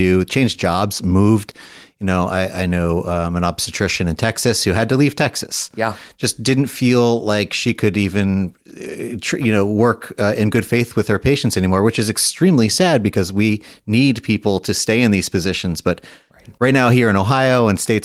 do, changed jobs, moved. You know, I, I know um, an obstetrician in Texas who had to leave Texas. Yeah. Just didn't feel like she could even, uh, you know, work uh, in good faith with her patients anymore, which is extremely sad because we need people to stay in these positions. But right, right now, here in Ohio and states